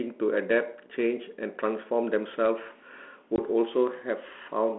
to adapt change and transform themselves would also have found